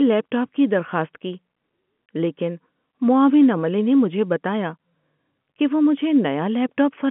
لیپ top کی درخواست کی لیکن معاون عملے نے مجھے بتایا کہ وہ مجھے نیا لیپ ٹاپ